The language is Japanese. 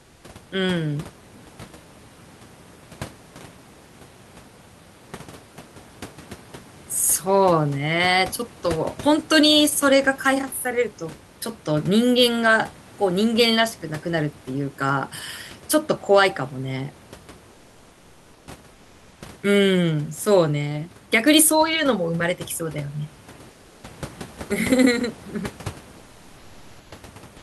うん。そうね。ちょっと、本当にそれが開発されると、ちょっと人間が、こう人間らしくなくなるっていうか、ちょっと怖いかもね。うん、そうね。逆にそういうのも生まれてきそうだよね。